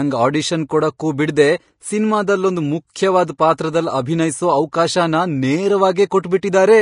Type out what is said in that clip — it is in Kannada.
ನಂಗ್ ಆಡಿಷನ್ ಕೊಡಕ್ಕೂ ಬಿಡ್ದೇ ಸಿನ್ಮಾದಲ್ಲೊಂದ್ ಮುಖ್ಯವಾದ್ ಪಾತ್ರದಲ್ಲ್ ಅಭಿನಯ್ಸೋ ಅವ್ಕಾಶನ ನೇರವಾಗೇ ಕೊಟ್ಬಿಟಿದಾರೆ!